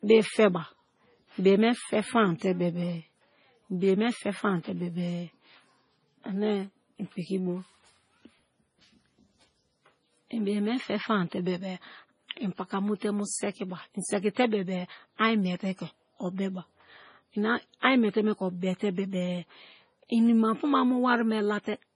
bii febe i bii me fe famate bebe-e i bii me fe famate bebe-e i bii me fe famate bebe-e i paka mu te mu sekiba i seki te bebe a imiete ke obeba a imiete ke obete bebe-e ini mapu me mu wari late